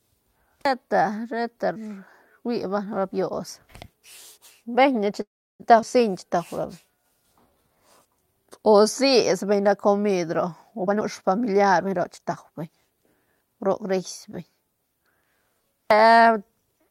sheta- sheta rui ba ra bios beñ ne chi tua cosiñ chi tua roco si sa rabeñ comid roc o ba nu sfamiliar beñ roc chic tau beñ roc reis beñ